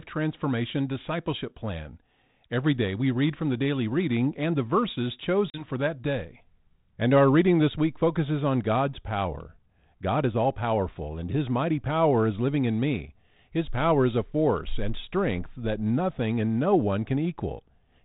Transformation Discipleship Plan. Every day we read from the daily reading and the verses chosen for that day. And our reading this week focuses on God's power. God is all powerful, and His mighty power is living in me. His power is a force and strength that nothing and no one can equal.